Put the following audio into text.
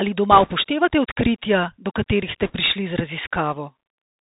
Ali doma upoštevate odkritja, do katerih ste prišli z raziskavo?